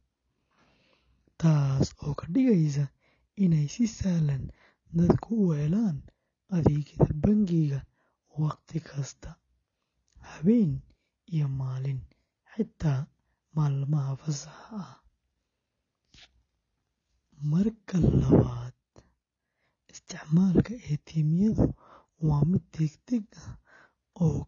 taasoo ka dhigaysa inay si sahlan dadku u helaan adeegyada bangiga wakhti kasta, habeen iyo maalin, xitaa maalmaha fasaxa ah. Marka labaad, isticmaalka ATM-yadu waa mid degdeg ah oo